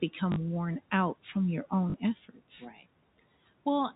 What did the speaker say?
become worn out from your own efforts. Right. Well,